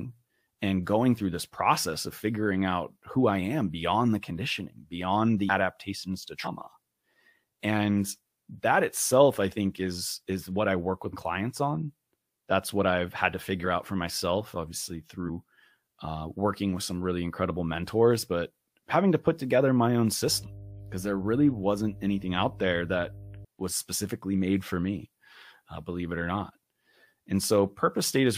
and going through this process of figuring out who i am beyond the conditioning beyond the adaptations to trauma and that itself i think is is what i work with clients on that's what I've had to figure out for myself, obviously through uh, working with some really incredible mentors, but having to put together my own system because there really wasn't anything out there that was specifically made for me, uh, believe it or not. And so, purpose state is